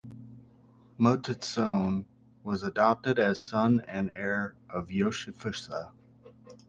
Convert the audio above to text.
Mototsune was adopted as son and heir of Yoshifusa.